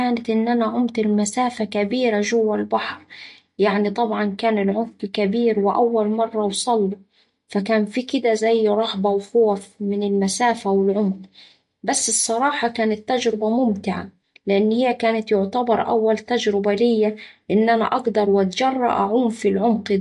كانت إن أنا عومت لمسافة كبيرة جوا البحر، يعني طبعا كان العمق كبير وأول مرة أوصله فكان فيه كدا زي رهبة وخوف من المسافة والعمق بس الصراحة كانت تجربة ممتعة لأن هيه كانت يعتبر أول تجربة ليا إن أنا أقدر واتجرأ أعوم في العمق ده